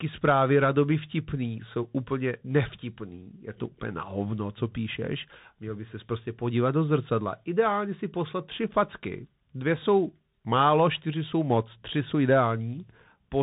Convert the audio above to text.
zprávy radoby vtipný jsou úplně nevtipný. Je to úplně na hovno, co píšeš. Měl by se prostě podívat do zrcadla. Ideálně si poslat tři facky. Dvě jsou málo, čtyři jsou moc, tři jsou ideální,